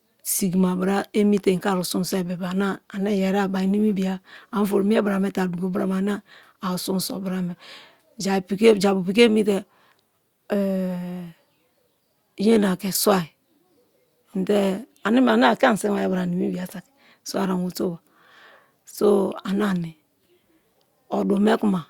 sigima bra emi te i ke arusun soi bebe-e ane yeri abari nimibia ane ofori mi bia me te a duko bra me ane arusun so nra me japu piki emi te yena ke swai indere aneme ake inisim ba bra animiya so a ani weriso ba so ana ni odume kuma